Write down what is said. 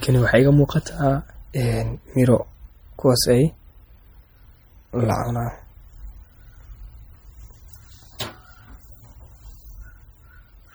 Halkani waxaa iga muqataa miiro, kuwaso lacunah,